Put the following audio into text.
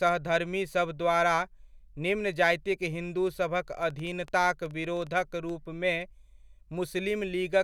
सहधर्मीसभ द्वारा निम्न जातिक हिन्दूसभक अधीनताक विरोधक रूपमे मुस्लिम लीगक